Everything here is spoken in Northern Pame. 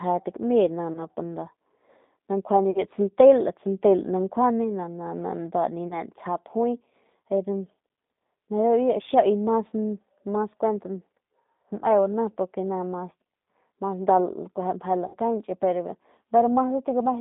lanje kami nang santel ni nda nijiy biu xiauye mas kuent mas meu ni nda meje lankanch peru mas gamesat